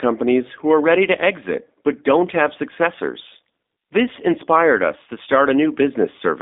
companies who are ready to exit but don't have successors. This inspired us to start a new business